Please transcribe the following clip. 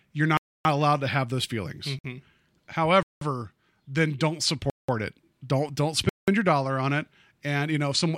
you're not allowed to have those feelings. Mm-hmm. However, then don't support it. Don't don't spend your dollar on it. And you know, if someone